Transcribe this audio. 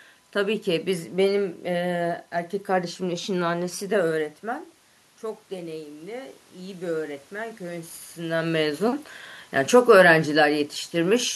Tabii ki biz benim e, erkek kardeşimin eşinin annesi de öğretmen. Çok deneyimli, iyi bir öğretmen. Köy enstitüsünden mezun. Yani çok öğrenciler yetiştirmiş.